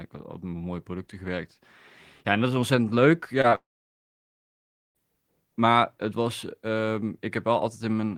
ik had mooie producten gewerkt. Ja, en dat is ontzettend leuk. Ja, maar het was, ehm, ik heb wel altijd in mijn,